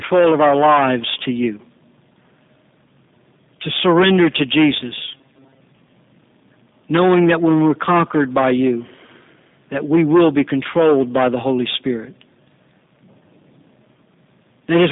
control of our lives to you, to surrender to Jesus, knowing that when we're conquered by you, that we will be controlled by the Holy Spirit. That as